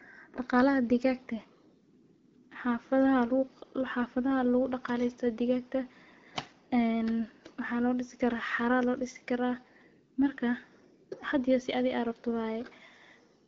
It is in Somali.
Daqalaha digagta xafadaha lagu daqaleyo digaga xero aya udisi kartaa hadawa sitha athiga rabto waye